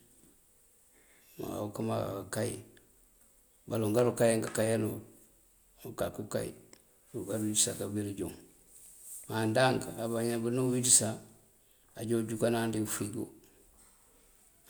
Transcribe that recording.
máa okëëmaa ukáy; baloŋ kookáyan këëkáyan uwul ukak ukáy, bëdurúu wiţësa káanbidu juŋ. Máa ndank baloŋ jábúnu witësa, ajo júukanan dí ufëërigo.